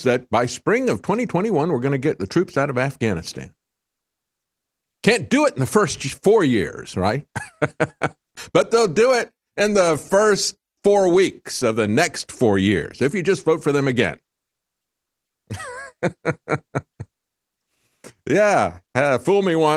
that by spring of 2021, we're going to get the troops out of Afghanistan. Can't do it in the first four years, right? but they'll do it in the first four weeks of the next four years if you just vote for them again. yeah, uh, fool me